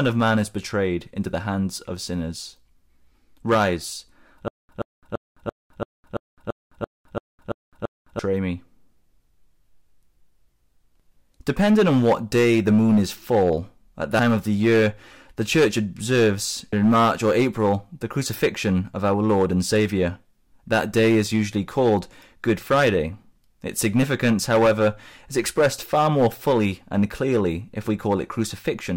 of Man is betrayed into the hands of sinners. Rise, let betray me. Depending on what day the moon is full, at that time of the year, the Church observes, in March or April, the crucifixion of our Lord and Saviour. That day is usually called Good Friday. Its significance, however, is expressed far more fully and clearly if we call it Crucifixion